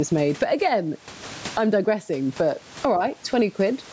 was made, but again, I'm digressing. But all right, 20 quid,